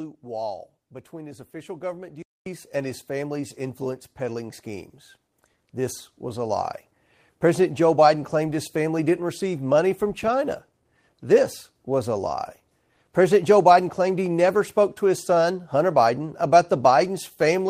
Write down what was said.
wall between his official government duties and his family's influence peddling schemes. This was a lie. President Joe Biden claimed his family didn't receive money from China. This was a lie. President Joe Biden claimed he never spoke to his son, Hunter Biden, about the Biden's family's